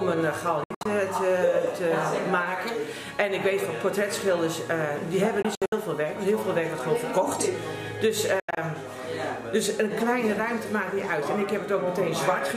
een eh, galerie te, te, te, maken. En ik weet van portretschilders, die hebben niet zo heel veel werk, heel veel werk wordt gewoon verkocht. Dus... Ehm, dus een kleine ruimte maakt niet uit. En ik heb het ook meteen zwart